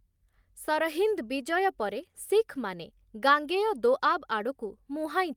ସରହିନ୍ଦ' ବିଜୟ ପରେ ଶିଖ୍‌ମାନେ 'ଗାଙ୍ଗେୟ ଦୋଆବ୍‌' ଆଡ଼କୁ ମୁହାଁଇଥିଲେ